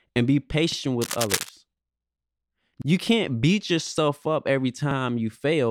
and be patient with others. You can't beat yourself up every time you fail